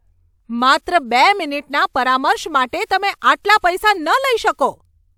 માત્ર બે મિનિટના પરામર્શ માટે તમે આટલા પૈસા ન લઈ શકો!